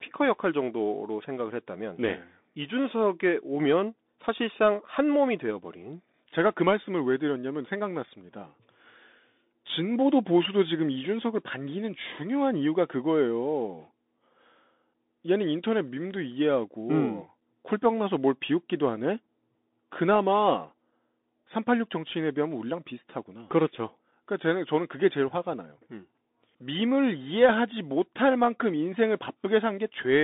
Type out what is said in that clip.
스피커 역할 정도로 생각을 했다면 네. 이준석에 오면 사실상 한 몸이 되어버린 제가 그 말씀을 왜 드렸냐면 생각났습니다. 진보도 보수도 지금 이준석을 반기는 중요한 이유가 그거예요. 얘는 인터넷 밈도 이해하고 음. 쿨병 나서 뭘 비웃기도 하네. 그나마 386 정치인에 비하면 우리랑 비슷하구나. 그렇죠. 그러니까 저는, 그게 제일 화가 나요. 음. 밈을 이해하지 못할 만큼 인생을 바쁘게 산 게 죄예요?